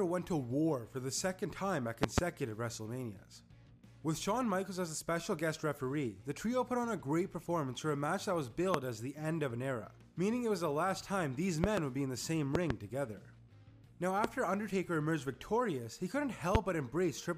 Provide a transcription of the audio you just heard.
went to war for the second time at consecutive WrestleManias. With Shawn Michaels as a special guest referee, the trio put on a great performance for a match that was billed as the end of an era, meaning it was the last time these men would be in the same ring together. Now, after Undertaker emerged victorious, he couldn't help but embrace Triple